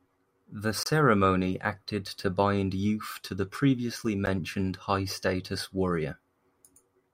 The ceremony acted to bind youth to the previously mentioned high status warrior.